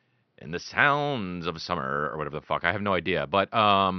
In the sounds of summer or whatever the fuck. I have no idea. But um